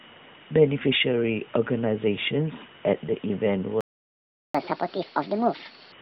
beneficiary organisations at the event were supportive of the move